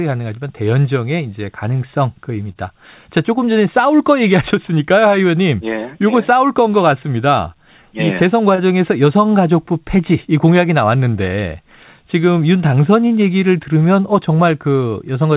가능하지만 대연정의 이제 가능성 그의미다 자, 조금 전에 싸울 거 얘기하셨으니까요, 하 의원님. 예. 요거 예. 싸울 건 것 같습니다. 이 예. 대선 과정에서 여성가족부 폐지 이 공약이 나왔는데 지금 윤 당선인 얘기를 들으면 어 정말 그 여성가족부